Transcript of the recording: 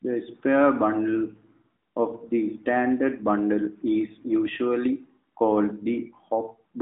The sphere bundle of the standard bundle is usually called the Hopf